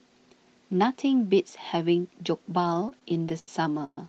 nothing beats having Jokbal in the summer